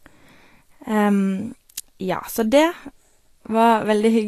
Ja, så det var veldig